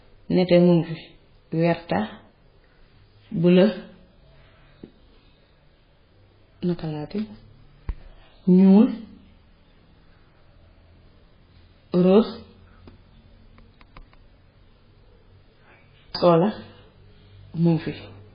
nete miŋ fi, werta, bula, naka laa ti, ñuul, ros, sokola miŋ fi.